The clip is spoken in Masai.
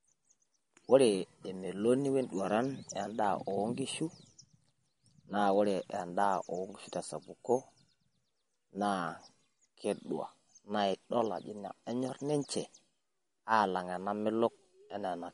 Ore emeloni wenduaran wendaa oonkishu naa ore endaa oonkishu tesapuko naa kedua naa idol ajo ino enyor ninche aalang enamelok enaa